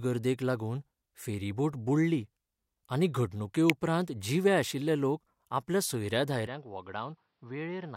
गर्देक लागून फेरीबोट बुडली आनी घडणुके उपरांत जिवे आशिल्लें लोक आपल्या सोयऱ्या धायऱ्यांक व्हगडावन वेळेर